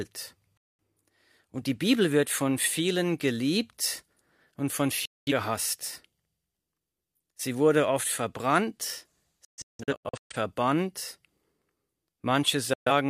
Welt. Und die Bibel wird von vielen geliebt und von vielen gehasst. Sie wurde oft verbrannt, sie wurde oft verbannt. Manche sagen,